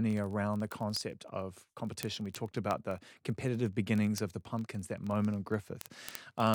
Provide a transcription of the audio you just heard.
around the concept of competition. We talked about the competitive beginnings of the Pumpkins, that moment on Griffith, um,